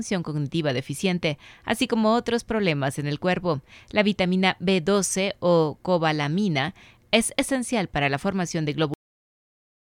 función cognitiva deficiente, así como otros problemas en el cuerpo. La vitamina B12 o cobalamina es esencial para la formación de glóbulos